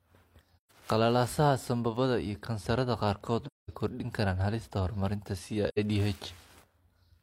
Qalalaasaha sambabada iyo kansarrada qaarkood kordhin karaan halista horumarinta SIADH.